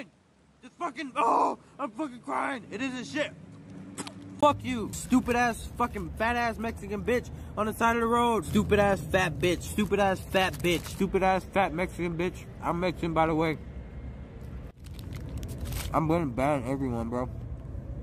Just fucking, oh, I'm fucking crying. It isn't shit. Fuck you, stupid ass, fucking fat ass Mexican bitch on the side of the road. Stupid ass fat bitch, stupid ass fat bitch, stupid ass fat Mexican bitch. I'm Mexican, by the way. I'm gonna ban everyone, bro